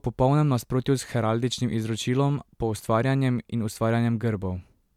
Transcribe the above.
popolnem nasprotju s heraldičnim izročilom, poustvarjanjem in ustvarjanjem grbov.